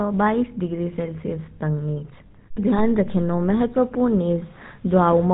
औ बाईस degree Celsius तंग नीच। ध्यान रखेन्नौ महत्वपूर्ण निच दवाओ